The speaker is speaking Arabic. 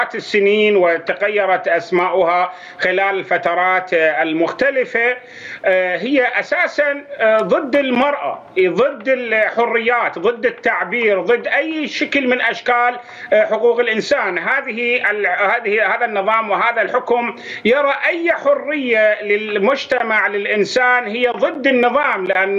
السنين وتغيرت اسماؤها خلال الفترات المختلفه آه، هي اساسا آه، ضد المراه ضد الحريات ضد التعبير ضد اي شكل من اشكال آه، حقوق الانسان هذه هذه هذا النظام وهذا الحكم يرى اي حريه للمجتمع للانسان هي ضد النظام لان